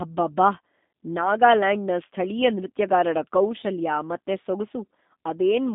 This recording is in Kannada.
ಅಬ್ಬಬ್ಬಾ! ನಾಗಾಲ್ಯಾಂಡ್‌ನ ಸ್ಥಳೀಯ ನೃತ್ಯಗಾರರ ಕೌಶಲ್ಯ ಮತ್ತೆ ಸೊಗಸು ಅದೇನ್‌